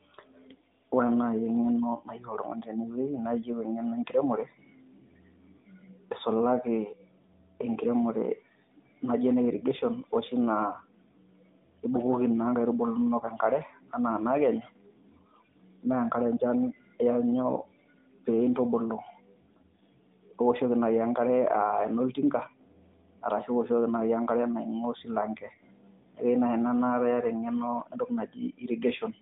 Ore nai eng'eno nayieu oltung'ani tenewei, na iyieu eng'eno enkiremore, eisulaki enkiremore naji ene irrigation oshi naa ibukoki naa inkaitubulu nonok enkare, ana naakenyu, menkare enchan ianyu pintubulu. Iwoshoki nai enkare ah ena oltinka, arashu iwoshoki nai enkare naing'ua osilanke. Na keyieu nai ena na iyata eng'eno entoki naji irrigation.